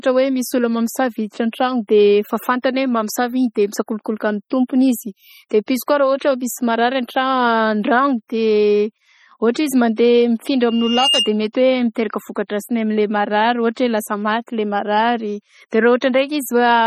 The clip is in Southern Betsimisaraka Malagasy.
hoe misy olona mamosavy hiditra ny tragno de efa fantany hoe mamosavy igny de misakolokoloka amin'ny tompony izy de piso ko ra ôhatra hoe misy marary antran- an-dragno de ôhatra izy mandeha mifindra amin'olo hafa de mety hoe miteraka vokadrasiny amle marary ôhatra hoe lasa maty le marary de rah ôhatra ndraiky izy